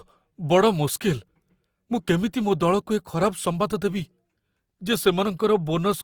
ବଡ଼ ମୁସ୍କିଲ, ମୁଁ କେମିତି ମୋ ଦଳକୁ ଏ ଖରାପ ସମ୍ବାଦ ଦେବି, ଯେ ସେମାନଙ୍କର ବୋନସ